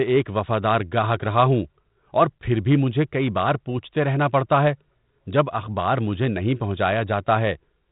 ایک وفادار گاہک رہا ہوں، اور پھر بھی مجھے کئی بار پوچھتے رہنا پڑتا ہے جب اخبار مجھے نہیں پہنچایا جاتا ہے۔